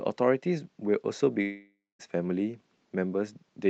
authorities will also be family members